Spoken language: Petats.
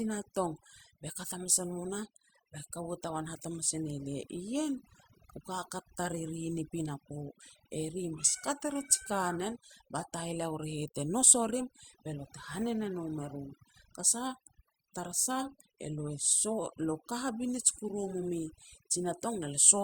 tsina tong. Be kat hamas a no nah be kaua tagoan e hat hamas e ne lia nah, "Ien u kakat tariri ni pinapo. E ri mas kat er ji kanen, ba taheleau re heh te nous o rim, be lo te hanen e nom eru, ka sah tara sah elo lo ka habinij kuru mum i tsina tong ne le sot